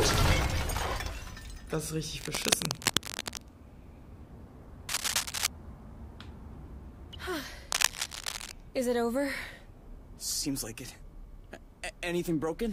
Das ist richtig beschissen. Is it over? Seems like it. A anything broken?